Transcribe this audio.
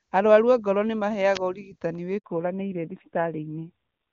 Arwaru a ngoro nĩmaheagwo ũrigitani wĩkũranĩire thibitarĩ-inĩ